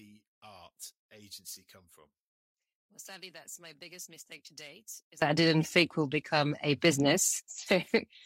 Art Agency come from? Well, sadly, that's my biggest mistake to date is I didn't think will become a business. So